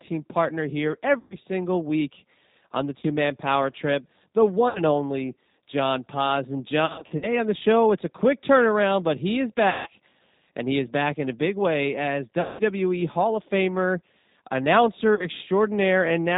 team partner here every single week on the two man power trip, the one and only John Paz. And John, today on the show, it's a quick turnaround, but he is back, and he is back in a big way as WWE Hall of Famer, announcer extraordinaire, and now